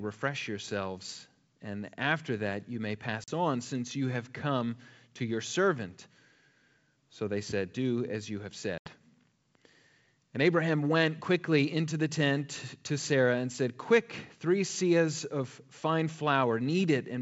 refresh yourselves, and after that you may pass on, since you have come to your servant. So they said, Do as you have said. And Abraham went quickly into the tent to Sarah and said, Quick, three seahs of fine flour, knead it and